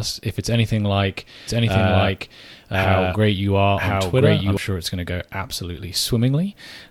If it's anything like uh, how great you are on Twitter. I'm sure it's going to go absolutely swimmingly.